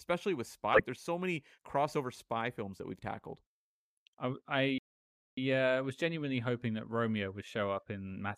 especially with spy Like there's so many crossover spy films that we've tackled. I, I uh, was genuinely hoping that Romeo would show up in Mata